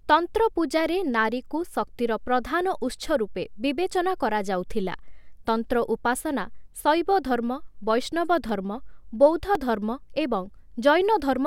ତନ୍ତ୍ରପୂଜାରେ ନାରୀକୁ ଶକ୍ତିର ପ୍ରଧାନଉତ୍ସ ରୂପେ ବିବେଚନା କରାଯାଉଥିଲା । ତନ୍ତ୍ର ଉପାସନା ଶୈବଧର୍ମ, ବୈଷ୍ଣବଧର୍ମ, ବୌଦ୍ଧଧର୍ମ ଏବଂ ଜୈନଧର୍ମକୁ